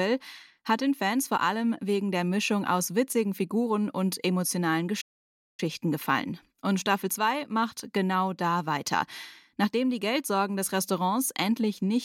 will, hat den Fans vor allem wegen der Mischung aus witzigen Figuren und emotionalen Geschichten gefallen. Und Staffel 2 macht genau da weiter. Nachdem die Geldsorgen des Restaurants endlich nicht